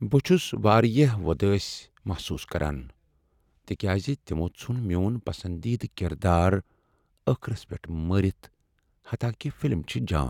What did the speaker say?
بہٕ چھُس وارِیاہ وۄدٲسۍ محصوص كران تکیاز تمو ژھُن میو٘ن پسندیدٕ كِردار ٲخرس پیٹھ مٲرِتھ حتاكہِ فِلم چھِ جان